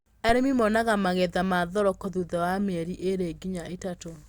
Arĩmi monaga magetha ma thoroko thutha wa mĩeri ĩrĩ nginya ĩtatũ.